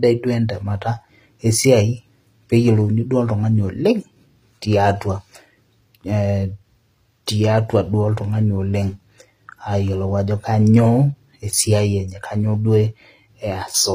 duo entemata esiai peyiouni duo oltung'ani oleng tiatua eh tiatua duo oltung'anin oleng ayiolou ajo kanyoo esiai enye kanyoo duo easa